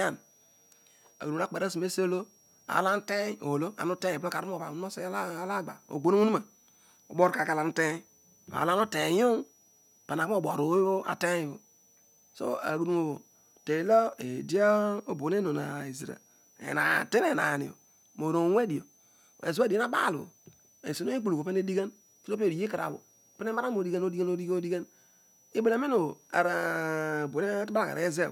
aghudu iota kpa asi resiolo, ona olo ona leteny olo ana uteny poho kon noturoobaro onuroa oseyle alaagba ogbohonohuka obo̱o̱r kaaraer olo owa uteny roaer olo ana otenyioh fara naki roboor oboateny obbo so aghiiduro ohbo ten olo edi obo bho tetelion ezira, phaal ten ehaal, hio rovruove dio ezibho adiobho abaal obho esiobho ukpulughu bohe dighah ledio odighi karagb obbo pezo hepara roodighan odighan odighan odighan ibela roen oblo obo me tabal ugha rarooy ozebho